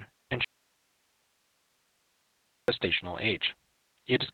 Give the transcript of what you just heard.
and gestational age. It is